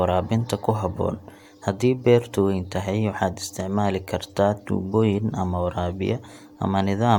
waraabinta ku habboon: haddii beertu weyn tahay, waxaad isticmaali kartaa tuubooyin waraabiya ama nidaamka